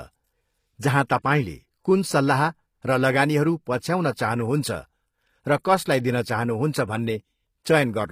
जहाँ तपाईँले कुन सल्लाह र लगानीहरू पछ्याउन चाहनुहुन्छ र कसलाई दिन चाहनुहुन्छ भन्ने चयन